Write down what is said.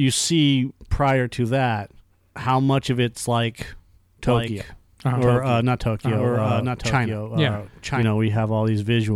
you see prior to that how much of it's like Tokyo uh-huh. or uh, not Tokyo, uh, China. Yeah. You know, we have all these visuals,